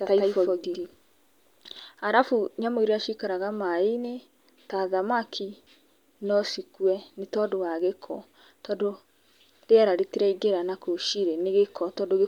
ta typhoid, arabu nyamũ irĩa cikaraga maaĩ-inĩ ta thamaki no cikue, nĩ tondũ wa gĩko, tondũ rĩera rĩtiraingĩra na kũu cirĩ nĩũndũ wa gĩko, tondũ